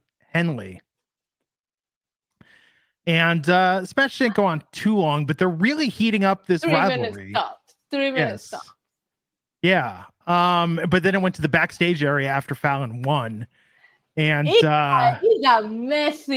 Henley. And uh match didn't go on too long, but they're really heating up this Three rivalry. Minutes Three minutes yes. Stopped. Yeah. Um, but then it went to the backstage area after Fallon won. And he got, uh he got messy,